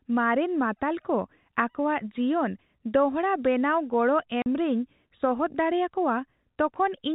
ᱢᱟᱨᱮᱱ ᱢᱟᱛᱟᱞ ᱠᱚ ᱟᱠᱚᱣᱟᱜ ᱡᱤᱭᱚᱱ ᱫᱚᱲᱦᱟ ᱵᱮᱱᱟᱣᱨᱮ ᱜᱚᱲᱚ ᱮᱢ ᱨᱮᱧ ᱥᱚᱦᱚᱛ ᱫᱟᱲᱮ ᱟᱠᱚᱣᱟ ᱛᱚᱠᱷᱚᱱ